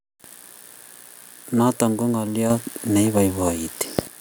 Notok ko ngoliot ne iboiboiti